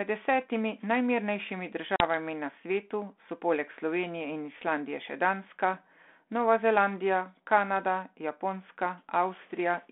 Med desetimi najmirnejšimi državami na svetu so poleg Slovenije in Islandije še Danska, Nova Zelandija, Kanada, Japonska, Avstrija,